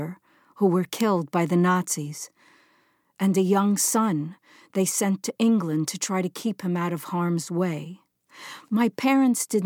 who were killed by the Nazis, and a young son they sent to England to try to keep him out of harm's way. My parents didn't